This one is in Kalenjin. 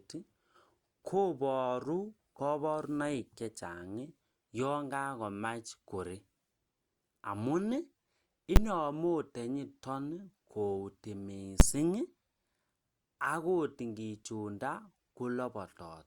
iih koboru koborunoik chechang iih yaan kagomach korii, amuun iih inome oot tenyiton kouti mising agot ngichiunda kolopotote,